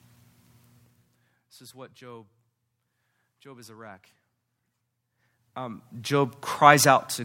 This is what Job, Job is a wreck. Um, Job cries out to